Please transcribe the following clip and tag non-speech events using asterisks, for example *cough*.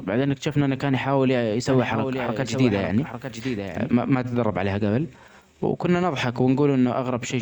بعدين اكتشفنا انه كان يحاول ي-يسوي حرك-حركات جديده يعني *hesitation* ما تدرب عليها دول وكنا نضحك ونقول أنه أغرب شئ